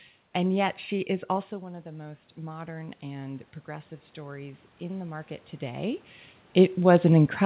And yet she is also one of the most modern and progressive stories in the market today. It was an incredible